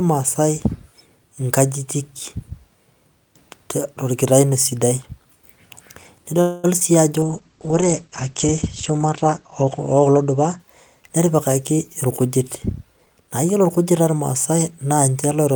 irmaasai inkajijik torkitaunye sidai nidol si ajo ore shumata okulo dupa natipikaki irkujit na iyolo irkujit tormaasai na nche oitobiru